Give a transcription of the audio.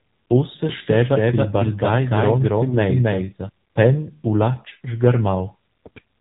Ussa steva il barcagl grond sin meisa, penn u latg sgarmau.